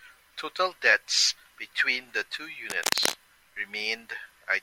Total deaths between the two units remained